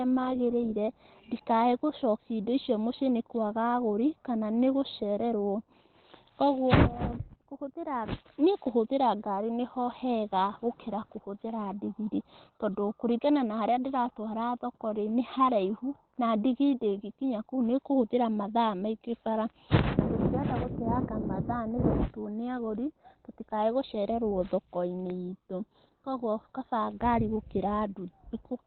magĩrĩire, ndikae gũcokia indo icio mũciĩ nĩ kwaga agũri, kana nĩ gũcererwo, koguo, kũhũthĩra, niĩ kũhũthĩra ngari nĩho hega, gũkĩra kũhũthĩra ndigiri, tondũ kũringana na harĩa ndĩratwara thoko ri, nĩ haraihu, na ndigiri ndĩngĩkinya kũu, nĩ ĩkũhũthĩra mathaa maingĩ bara, na tũtirenda gũteanga mathaa nĩgetha tuone agũri, tũtikaĩ gũcererwo thoko-inĩ itũ, koguo kabata ngari gũkĩra ndu,